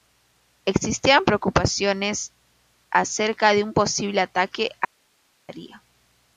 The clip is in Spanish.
Existían preocupaciones a cerca de un posible ataque a comisaría.